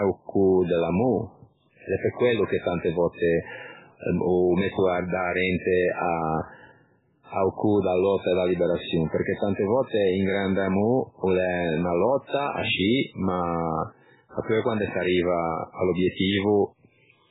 o cô de l'amô. L'é pe quello che tante vòtte ô metto da arente a-o cô da lòtta e da liberaçion perché tante vòtte un grande amô o l'é unna lòtta ascì ma apeu quande s'arriva ò l'obiettivo